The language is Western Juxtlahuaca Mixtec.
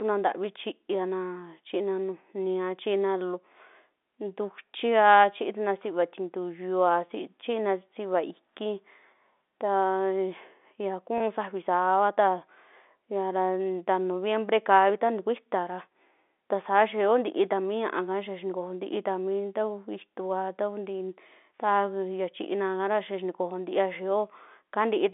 tuna ntavi chiiana, chiina nujunia chiina loo ntichiaa, chii tuna sivaa tintuyuaa, chiina sivaa iki ta ya kuu sa'avi saava, ta ya nta noviembre kaavi ta ntakuitara ta saa xaa yoo ntii ta mi ña'aka xaa xintikojo ntii ta mi ntaa kuu ituka, takuntii ka ya chi'ina xaa xinticojo ntiia xaa yooka